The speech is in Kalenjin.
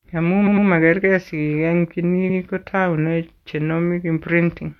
Amu magerge sigik eng' ginit kotoune genomic imprinting.